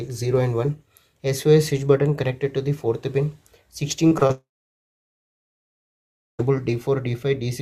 TX 0 and 1 SOS switch button connected to the fourth pin 16 cross enabled D4, D5, D6,